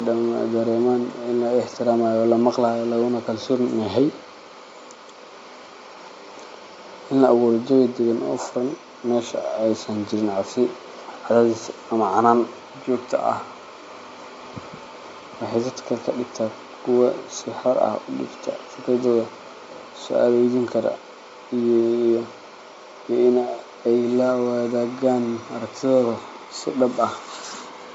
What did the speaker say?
dareemaan in la ixtiraamayo, la maqlayo, laguna kalsoon yahay. In la abuuro jawi dagan oo furan, meesha aysan jirin cabsi, cadaadis, ama canaan joogto ah, waxay dadka ka dhigtaa kuwo si xor ah u dhiibta fikirkooda, su’aalo waydiin kara, iyo in ay la wadaagaan arragtiyadooda si dhab ah.